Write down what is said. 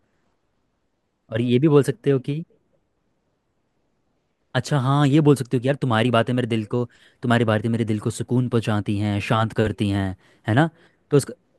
और ये भी बोल सकते हो कि अच्छा हाँ ये बोल सकते हो कि यार तुम्हारी बातें मेरे दिल को तुम्हारी बातें मेरे दिल को सुकून पहुंचाती हैं शांत करती हैं है ना तो इसका